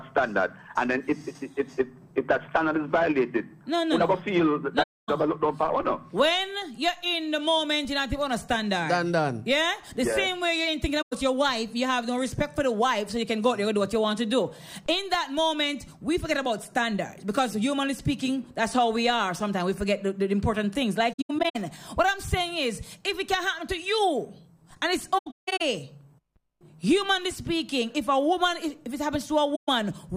that standard, and then it it, it, it, it if that standard is violated, no, no, we never feel that no, no, no. looked down no. When you're in the moment, you're not even on a standard. Done, done. Yeah? The yeah. same way you're in thinking about your wife, you have no respect for the wife, so you can go out there and do what you want to do. In that moment, we forget about standards because, humanly speaking, that's how we are sometimes. We forget the, the important things, like you men. What I'm saying is, if it can happen to you, and it's okay, Humanly speaking, if a woman, if, it happens to a woman,